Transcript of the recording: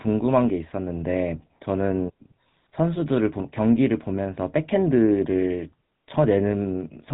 궁금한 게 있었는데, 저는 선수들을, 보- 경기를 보면서 백핸드를 쳐내는